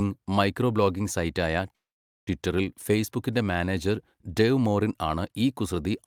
micro blogging സൈറ്റായ ട്വിറ്ററിൽ ഫേസ്ബുക്കിന്റെ മാനേജർ ഡേവ് മോറിൻ ആണ് ഈ കുസൃതി